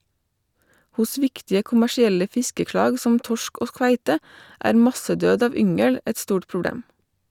Hos viktige kommersielle fiskeslag som torsk og kveite er massedød av yngel et stort problem.